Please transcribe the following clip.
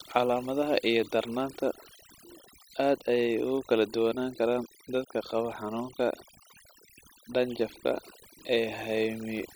Calaamadaha iyo darnaanta aad ayey ugu kala duwanaan karaan dadka qaba xanuunka dhanjafka ee hemiplegic.